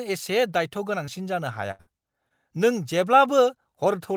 एसे दायथ' गोनांसिन जानो हाया! नों जेब्लाबो हर